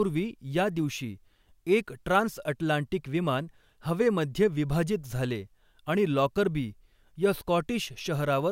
या दिवशी, एक ट्रान्सअटलांटिक विमान हवेमध्ये विभाजित झाले आणि लॉकरबी या स्कॉटिश शहरावर